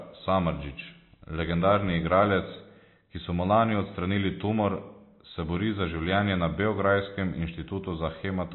Samardžić, legendarni igralec, ki so mu lani odstranili tumor, se bori za življenje na beograjskem inštitutu za